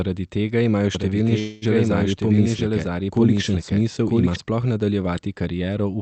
zaradi tega imajo številni železarji pomisleke, kolikšen smisel ima sploh nadaljevati kariero v